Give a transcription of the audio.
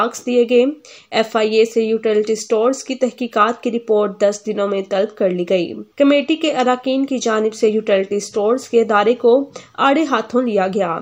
remarks दिए गए F I ए से यूटिलिटी स्टोर्स की तहकीकत की रिपोर्ट दस दिनों में तलब कर ली गई कमेटी के अरकान की जानब से यूटिलिटी स्टोर्स के अदारे को आड़े हाथों लिया गया